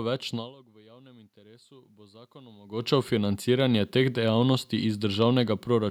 več nalog v javnem interesu, bo zakon omogočal financiranje teh dejavnosti iz državnega